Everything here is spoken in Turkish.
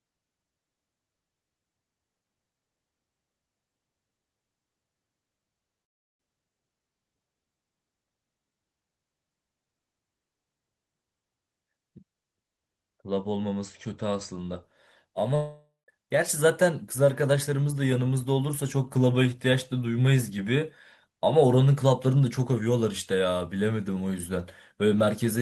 Lab olmaması kötü aslında. Ama gerçi zaten kız arkadaşlarımız da yanımızda olursa çok klaba ihtiyaç da duymayız gibi. Ama oranın klaplarını da çok övüyorlar işte ya. Bilemedim o yüzden. Böyle merkeze